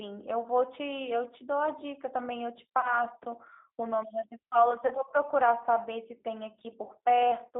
eu vou te, eu te dou a dica também, eu te passo o nome das escolas, eu vou procurar saber se tem aqui por perto.